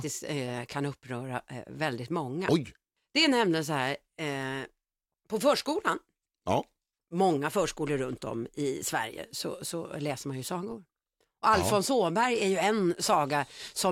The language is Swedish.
faktiskt eh, kan uppröra eh, väldigt många. Oj, Det är nämligen så här, eh, på förskolan, ja. många förskolor runt om i Sverige så, så läser man ju sagor. Och Alfons Åberg är ju en saga som